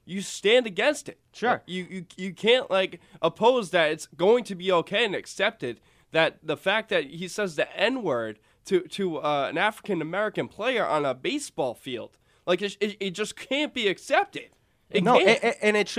you stand against it. Sure. You, you, you can't, like, oppose that. It's going to be okay and accepted. That the fact that he says the N word to to uh, an African American player on a baseball field. Like it, it, it just can't be accepted. It no, can't. And, and it